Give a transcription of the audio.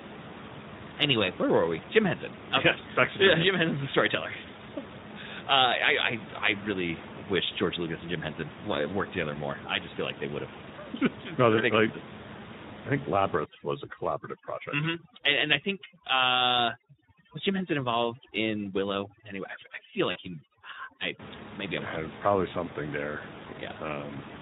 Anyway, where were we? Jim Henson. Okay. Yes, back to Jim, Henson. Jim Henson's a storyteller. Uh, I, I I really wish George Lucas and Jim Henson worked together more. I just feel like they would have. no, they, they like, I think Labyrinth was a collaborative project, mm-hmm. and, and I think uh, was Jim Henson involved in Willow in any way? I, I feel like he, ah, I maybe I'm wrong. probably something there. Yeah. Um,